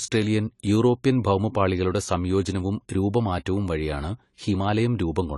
Australian, Eurasian ഭൗമപാളികളുടെ സംയോജനവും രൂപമാറ്റവും വഴിയാണ് ഹിമാലയം രൂപം